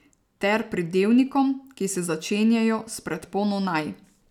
Ter pridevnikom, ki se začenjajo s predpono naj.